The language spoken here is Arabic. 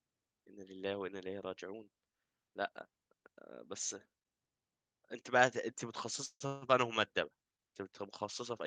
انا لله وانا اليه راجعون لا آه، بس انت بقى انت متخصصه في انه ماده بقى انت بت- متخصصه في